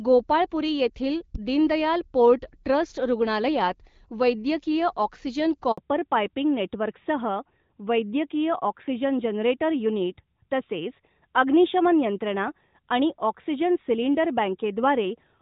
गोपाळपुरी येथील Deendayal port trust रुग्णालयात वैद्यकीय ऑक्सिजन कॉपर पाइपिंग नेटवर्कसह वैद्यकीय ऑक्सिजन जनरेटर युनिट तसेच अग्निशमन यंत्रणा आणि ऑक्सिजन सिलिंडर बँकेद्वारे